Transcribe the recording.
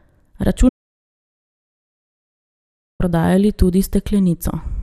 Računajo prodajali tudi steklenico.